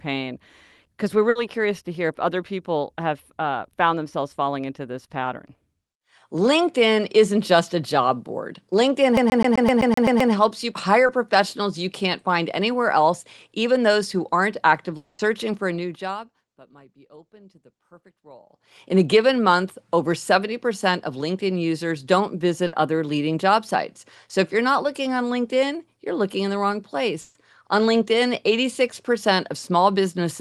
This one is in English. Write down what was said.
pain because we're really curious to hear if other people have uh, found themselves falling into this pattern. LinkedIn isn't just a job board. LinkedIn helps you hire professionals you can't find anywhere else, even those who aren't actively searching for a new job but might be open to the perfect role. In a given month, over 70% of LinkedIn users don't visit other leading job sites. So if you're not looking on LinkedIn, you're looking in the wrong place. On LinkedIn, 86% of small businesses